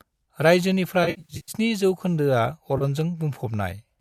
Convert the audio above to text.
रायजोनि फ्राय 70 जौखोन्दोआ अरनजों बुंफबनाय।